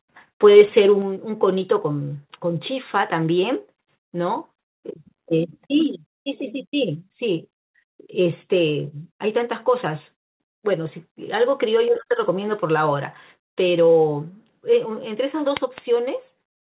puede ser un, un conito con, con chifa también, ¿no? Eh, sí, sí, sí, sí, sí, sí. Este, hay tantas cosas. Bueno, si, algo criollo no te recomiendo por la hora, pero eh, un- entre esas dos opciones,